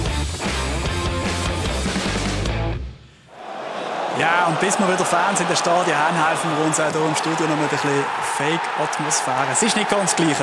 Ja, und bis wir wieder Fans in den Stadion haben, helfen wir uns auch hier im Studio noch mit ein bisschen Fake-Atmosphäre. Es ist nicht ganz gleich,